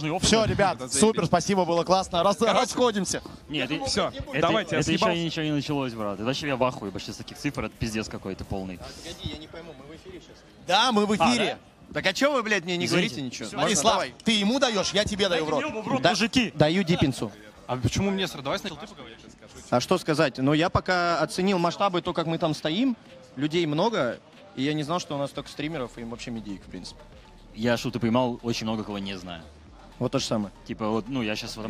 его. Все, ребят, супер, спасибо, было классно. Раз, расходимся. Нет, это, все, это, давайте, это еще ничего не началось, брат. Это вообще я в ахуе вообще с таких цифр, это пиздец какой-то полный. А, погоди, я не пойму, мы в эфире сейчас? Да, мы в а, эфире. А, да? Так а что вы, блядь, мне не Извините. говорите ничего? Все, Борислав, ты ему даешь, я тебе даю в рот. в рот. Да, мужики. Даю Диппинсу. А почему мне сразу? Давай сначала ты поговоришь. А что сказать? Ну, я пока оценил масштабы, то, как мы там стоим. Людей много, и я не знал, что у нас столько стримеров и вообще медиик, в принципе. Я что-то поймал, очень много кого не знаю. Вот то же самое. Типа, вот, ну, я сейчас, вот